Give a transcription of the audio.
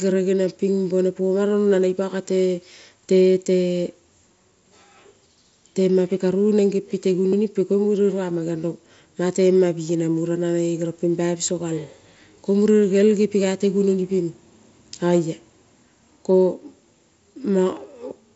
Kere geniong ping bone poma rong na neng ipo kate te te temampe karu neng ngempi te gunonimpe koing mure ruama geniong rong mangatemabi na mura na geniong ping boi biso galma, ko mure gerel gepi kai gunoni pe meng. Oia ko mong